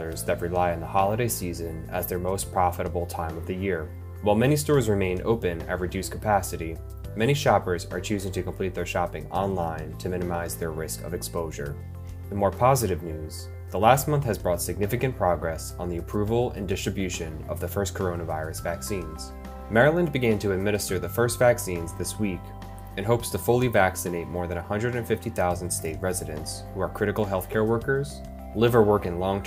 that rely on the holiday season as their most profitable time of the year, while many stores remain open at reduced capacity, many shoppers are choosing to complete their shopping online to minimize their risk of exposure. In more positive news, the last month has brought significant progress on the approval and distribution of the first coronavirus vaccines. Maryland began to administer the first vaccines this week and hopes to fully vaccinate more than 150,000 state residents who are critical healthcare workers, live or work in long